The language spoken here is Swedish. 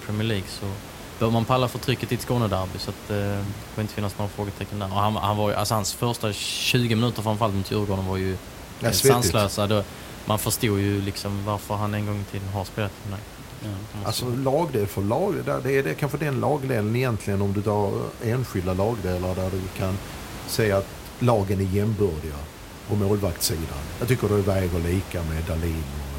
Premier League så bör man palla för trycket i ett Skånederby. Så att, eh, mm. det får inte finnas några frågetecken där. Och han, han var alltså, hans första 20 minuter framförallt mot Djurgården var ju sanslösa. Då, man förstod ju liksom varför han en gång i tiden har spelat i United. Liksom. Ja. Alltså lagdel för lagdel, det är, det är kanske den lagdelen egentligen om du tar enskilda lagdelar där du kan säga att lagen är jämbördiga på målvaktssidan. Jag tycker det väger lika med Dalin och